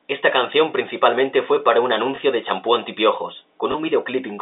Esta canción principalmente fue para un anuncio de champú anti-piojos, con un videoclip